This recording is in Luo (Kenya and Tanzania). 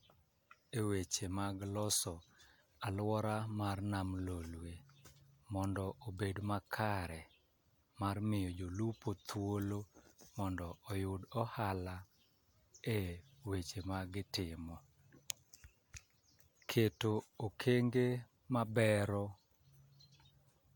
eweche mag loso aluora mar nam lolwe mondo obed makare mar miyo jolupo thuolo mondo oyud ohala e weche magitimo. Keto okenge mabero